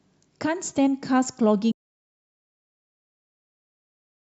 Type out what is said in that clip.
can't stand cars clogging